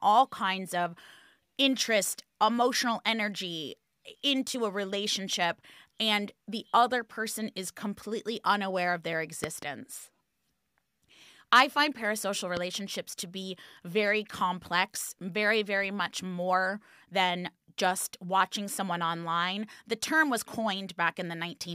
all kinds of interest, emotional energy, into a relationship and the other person is completely unaware of their existence. I find parasocial relationships to be very complex, very, very much more than just watching someone online. The term was coined back in the